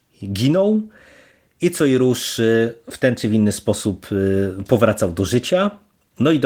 ginął i co i rusz y, w ten czy w inny sposób y, powracał do życia. No i